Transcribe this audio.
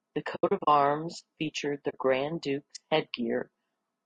The coat of arms featured the Grand Duke's headgear